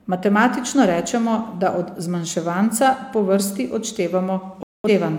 Matematično rečemo, da od zmanjševanca po vrsti odštevamo odštevance.